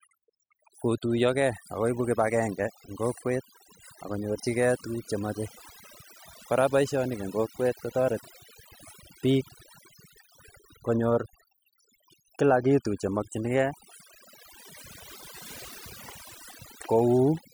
kotuyogee ak koibu kipagenge en kokwet ak konyorchigee tukuk chemoche, koraa boishonik en kokwet kotoreti bik komyor kula kitu chemokingee kou